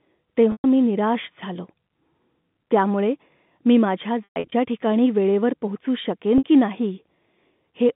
तेव्हा मी निराश झालो, त्यामुळे मी माझ्या जायच्या ठिकाणी वेळेवर पोहोचू शकेन की नाही हे